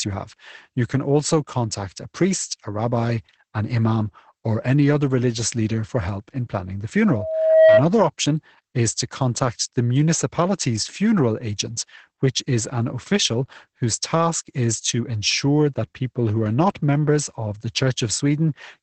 you have. You can also contact a priest, a rabbi, an imam, or any other religious leader for help in planning the funeral. Another option is to contact the municipality's funeral agent, which is an official whose task is to ensure that people who are not members of the Church of Sweden